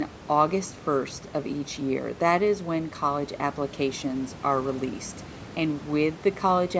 August 1st of each year. That is when college applications are released. And with the college